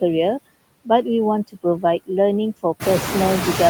career but we want to provide learning for personal